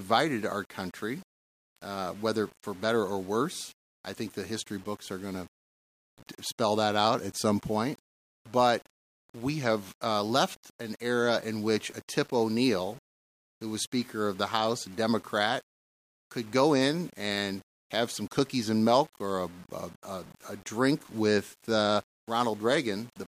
divided our country, uh, whether for better or worse. I think the history books are going to spell that out at some point. But we have uh, left an era in which a Tip O'Neill, who was Speaker of the House, a Democrat, could go in and have some cookies and milk or a, a, a drink with uh, Ronald Reagan, the